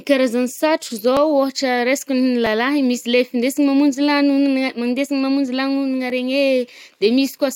karazan’ny satroko zao ôhatra resiko làlàhy, misy le fidesiny mamonjy lagnonagna mandesiny mamonjy lagnonagna regny e ,de misy koà